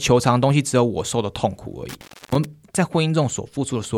求偿的东西只有我受的痛苦而在婚姻中所付出的所